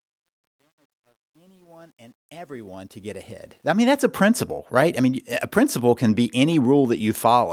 to take advantage of anyone and everyone to get ahead. I mean, that's a principle, right? I mean, a principle can be any rule that you follow.